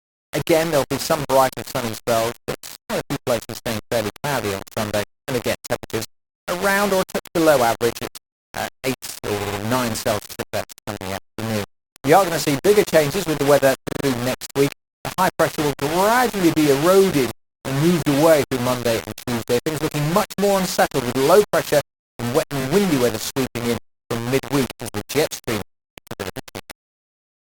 Again, there'll be some bright or sunny spells, but quite a few places staying fairly cloudy on Sunday. And again, temperatures around or a touch below average at uh, 8 or 9 Celsius at best come the afternoon. We are going to see bigger changes with the weather through next week. The high pressure will gradually be eroded and moved away through Monday and Tuesday. Things looking much more unsettled with low pressure and wet and windy weather sweeping in from midweek as the jet stream gets a bit of a kick.